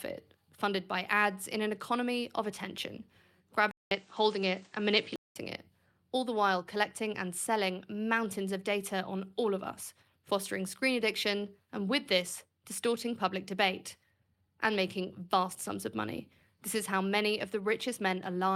profit, funded by ads in an economy of attention, grabbing it, holding it, and manipulating it, all the while collecting and selling mountains of data on all of us, fostering screen addiction, and with this, distorting public debate and making vast sums of money. This is how many of the richest men alive